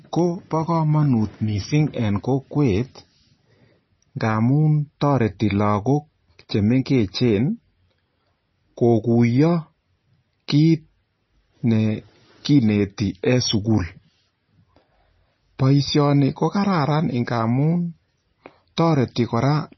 ko bo komonut mising eng kokwet ngamun toreti lakok chemengechen kokuyo kiit ne kineti en sukul boishoni ko kararan ngamun toreti kora